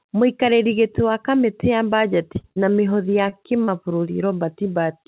Mũikarĩri gĩtĩ wa kamĩtĩ ya bajeti na mĩhothi ya kĩbũrũri Robert Mbatia,